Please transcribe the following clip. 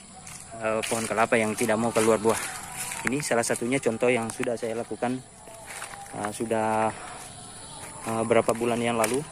uh, pohon kelapa yang tidak mau keluar buah ini salah satunya contoh yang sudah saya lakukan Ah, sudah uh, berapa bulan yang lalu